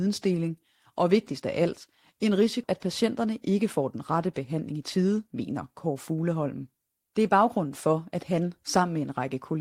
vidensdeling, og vigtigst af alt, en risiko at patienterne ikke får den rette behandling i tide, mener Kåre Fugleholm. Det er baggrunden for, at han sammen med en række